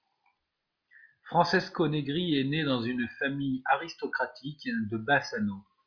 Francesco Negri est né dans une famille aristocratique de Bassano.